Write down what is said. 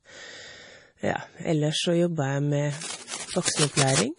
Ja, ellers så jobber jeg med voksenopplæring.